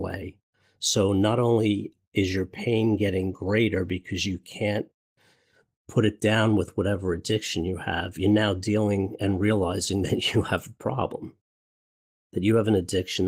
away. So not only is your pain getting greater because you can't put it down with whatever addiction you have, you're now dealing and realizing that you have a problem, that you have an addiction